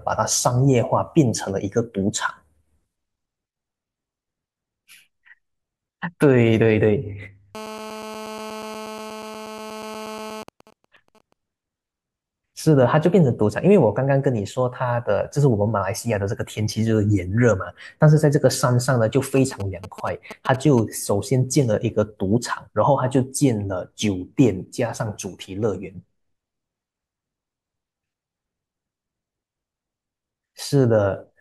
把它商业化，变成了一个赌场。对对对。是的，它就变成赌场，因为我刚刚跟你说，它的就是我们马来西亚的这个天气就是炎热嘛，但是在这个山上呢就非常凉快，它就首先建了一个赌场，然后它就建了酒店加上主题乐园。是的，